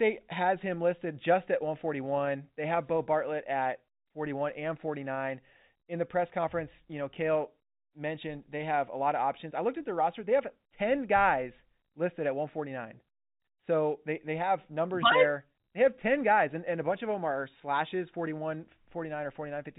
State has him listed just at 141. They have Beau Bartlett at 41 and 49. In the press conference, you know, Cael mentioned they have a lot of options. I looked at the roster, they have 10 guys listed at 149. So they, they have numbers what? there. They have 10 guys, and, and a bunch of them are slashes 41, 49, or 49,